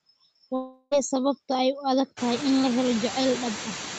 maxay sababta ay u adag tahay in la helo jacayl dhab ah?